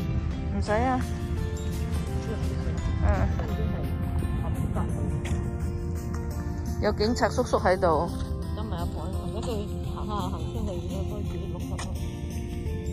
唔使啊！嗯，有警察叔叔喺度。跟埋阿海，同佢行下行出去，开住六十蚊